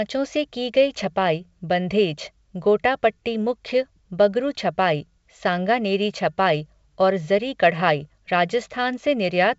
साँचों से की गई छपाई, बन्धेज, गोटापट्टी मुख्य, बगरू छपाई , सांगानेरी छपाई और ज़री कढ़ाई राजस्थान से निर्यात